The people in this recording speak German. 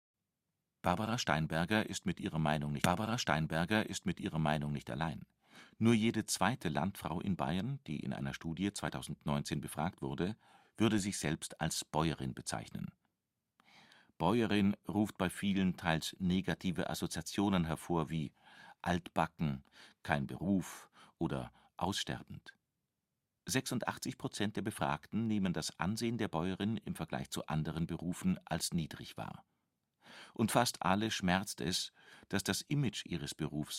Barbara Steinberger ist mit ihrer Meinung nicht allein. Nur jede zweite Landfrau in Bayern, die in einer Studie 2019 befragt wurde, würde sich selbst als Bäuerin bezeichnen. Bäuerin ruft bei vielen teils negative Assoziationen hervor wie altbacken, kein Beruf oder aussterbend. 86 Prozent der Befragten nehmen das Ansehen der Bäuerin im Vergleich zu anderen Berufen als niedrig wahr und fast alle schmerzt es, dass das Image ihres Berufs